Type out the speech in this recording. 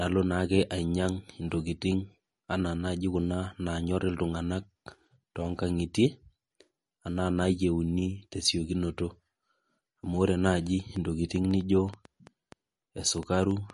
nalo naa naaji ake anyiany intokitin enaa kuna nanyo iltung'anak too inkang'ietie enaa inaayieuni tesiokinoto, amu ore naaji intokitin naijio esukari,